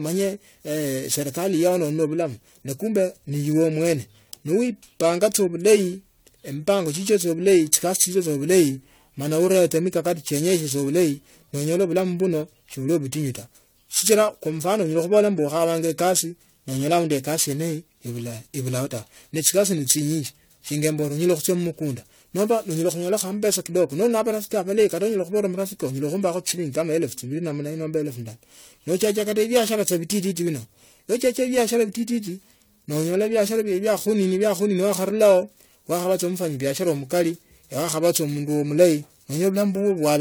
umanye serikali yalomba bulamu na kumbe webiye mwene noipanga sa bulayi mipango chicho bulayi chikasi chichyo bulayi mala uree mikakati chichyo bulayi noonyola bulamu bunosi buli butinyu taa sichila kwa mfano onyala kunyola mbu ukhabanga kasi noonyola aundi ekasi yeneyo ibulao ibulao ta chiksi ne chinyingi singa mbolele singa khuchia mmukunda nomba usili khulola chilling kidogo nole nende ambesa malayi kata onyala khabola amarafiki onyala khumbakho shilingi kama chielfu chibili nomba elfu ndala nochiaka biashara bititi bini nochiaka biashara bititi bino noonyola biashara biakha khuninia wakhanilao wakhabaa mfanyibiashara mkali wakhabaa saa omundu mulayi noonyala bulamu